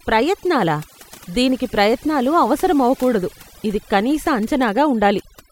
ప్రయత్నాలా? దీనికి ప్రయత్నాలు అవసరమవకూడదు, ఇది కనీస అంచనాగా ఉండాలి.